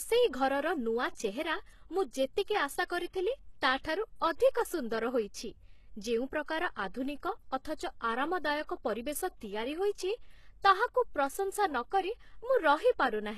ରୋଷେଇ ଘରର ନୂଆ ଚେହେରା ମୁଁ ଯେତିକି ଆଶା କରିଥିଲି ତା'ଠାରୁ ଅଧିକ ସୁନ୍ଦର ହୋଇଛି, ଯେଉଁ ପ୍ରକାର ଆଧୁନିକ ଅଥଚ ଆରାମଦାୟକ ପରିବେଶ ତିଆରି ହୋଇଛି, ତାହାକୁ ପ୍ରଶଂସା ନକରି ମୁଁ ରହିପାରୁନାହିଁ।